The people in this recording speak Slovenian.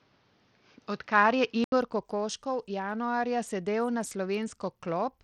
Od kar je Igor Kokoškov januarja sedel na slovensko klop,